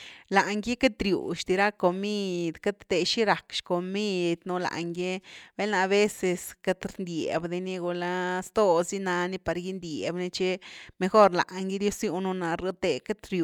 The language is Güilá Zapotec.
lany gu queity riux di ra comid, queity the xi rack xcomid nú lany gy, val´na aveces queity rndiab dini gulá zto si nani par gindyab ni tchi, mejor lany gy rioziununi te queity